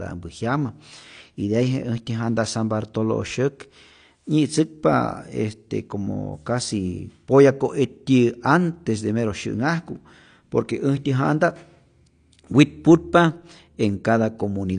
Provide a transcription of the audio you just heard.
jyama, itay je äjtyä janta san bartolo' syäk nyi'tzäkpa este como casi poya ko ät'tyiyä antes de enero syä'nhajku por que äjtyä janta' witputpa en cada comunidad